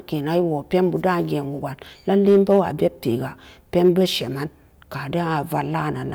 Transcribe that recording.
e woo pen boo dan, lalee a bee wa bebtee ga pat ree samen ka den e ma. valla nan-nan